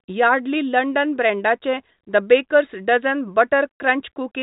Yardley London ब्रँडाचें the Baker's Dozen butter crunch cookies